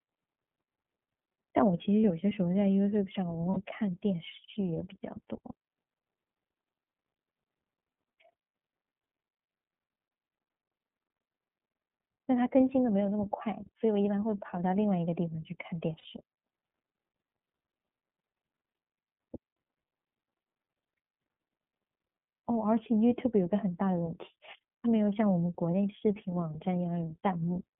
但我其实有些时候在 YouTube 上，我会看电视剧也比较多。但它更新的没有那么快，所以我一般会跑到另外一个地方去看电视。哦，而且 YouTube 有个很大的问题，它没有像我们国内视频网站一样有弹幕。